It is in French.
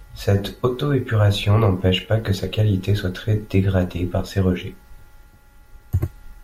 Cette auto-épuration n'empêche pas que sa qualité soit très dégradée par ces rejets.